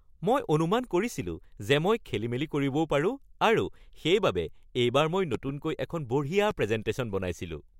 মই অনুমান কৰিছিলো যে মই খেলিমেলি কৰিবও পাৰোঁ আৰু সেইবাবে এইবাৰ মই নতুনকৈ এখন বঢ়িয়া প্ৰেজেণ্টেশ্যন বনাইছিলোঁ।